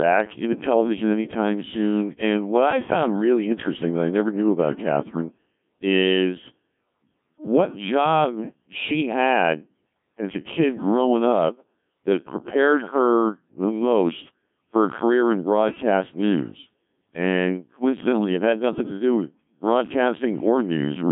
back into television anytime soon. And what I found really interesting that I never knew about Catherine is what job she had as a kid growing up that prepared her the most for a career in broadcast news. And coincidentally, it had nothing to do with broadcasting or news,